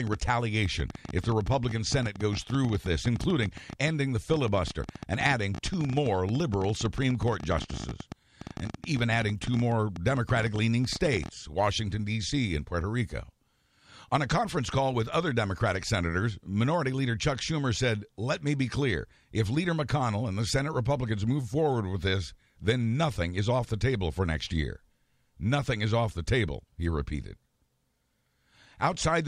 retaliation if the Republican Senate goes through with this, including ending the filibuster and adding two more liberal Supreme Court justices, and even adding two more Democratic leaning states, Washington, D.C., and Puerto Rico. On a conference call with other Democratic senators, Minority Leader Chuck Schumer said, Let me be clear. If Leader McConnell and the Senate Republicans move forward with this, then nothing is off the table for next year. Nothing is off the table, he repeated. Outside